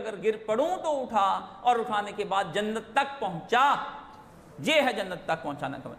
अगर गिर पड़ूं तो उठा और उठाने के बाद जन्नत तक पहुंचा ये है जन्नत तक पहुंचाना का मतलब।